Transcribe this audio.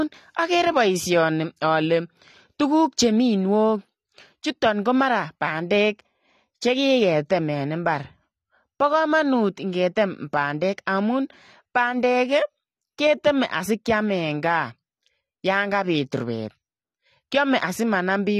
agere boisioni ale tuguuk che Mii nyook chutoon ko mara pandeek che kiketem en mbar bo kamanut ingetem pandeek, pandeek ii keteme asikyaam en gaah yaan kabiit rupeet anan